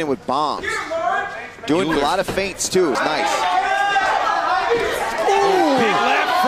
in with bombs. Doing Mueller. a lot of feints, too, is nice. Ooh. Big left